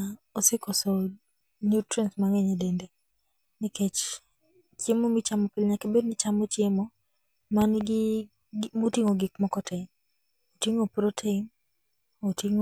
osekoso nutrients mang'eny e dende. Nikech chiemo michamo pile nyakibed nichamo chiemo moting'o gik moko te. Oting'o protein, oting'o